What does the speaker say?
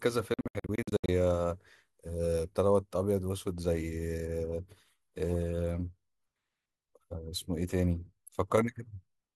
كذا فيلم حلوين زي آه، آه، بتاع دوت ابيض واسود زي آه، آه، اسمه ايه تاني فكرني كده